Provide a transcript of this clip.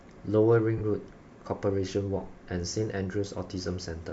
Lower Ring Road Corporation Walk and Saint Andrew's Autism Centre